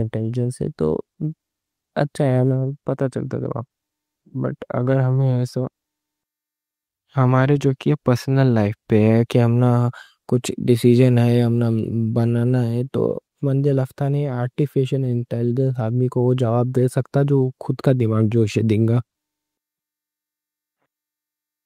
انٹیلیجنس سے، تو اچھا ہے، پتہ چلتا جواب۔ اگر ایسا ہمارے پرسنل لائف پہ ہے کہ ہمنا کچھ ڈیسیجن ہے، ہمنا بنانا ہے، تو مندی لفتہ نہیں، آرٹی فیشل انٹیلیجنس ہمیں کو جواب دے سکتا، جو خود کا دماغ جوشے دے گا۔